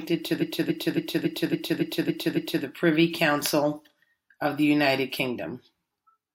to the Privy Council of the United Kingdom.